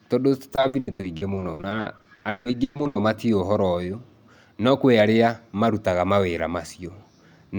Tondũ tũtambi nĩtũingĩ mũno na andũ aingĩ mũno matiũĩ ũhoro ũyũ no kwĩ arĩa marũtaga mawĩra macio